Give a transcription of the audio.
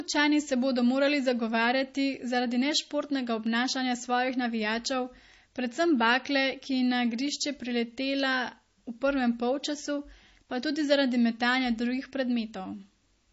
Moskovčani se bodo morali zagovarjati zaradi nešportnega obnašanja svojih navijačev, predvsem bakle, ki je na igrišče priletela v prvem polčasu, pa tudi zaradi metanja drugih predmetov.